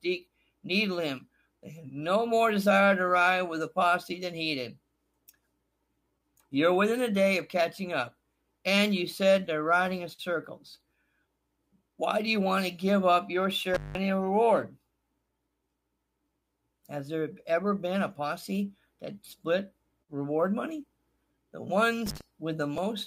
Deke needle him. They had no more desire to ride with the posse than he did. You're within a day of catching up. And you said they're riding in circles. Why do you want to give up your share any reward? Has there ever been a posse that split reward money? The ones with the most